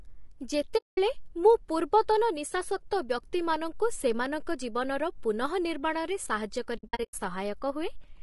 ଯେତେବେଳେ ମୁଁ ପୂର୍ବତନ ନିଶାସକ୍ତ ବ୍ୟକ୍ତିମାନଙ୍କୁ ସେମାନଙ୍କ ଜୀବନର ପୁନଃନିର୍ମାଣରେ ସାହାଯ୍ୟ କରିବାରେ ସହାୟକ ହୁଏ,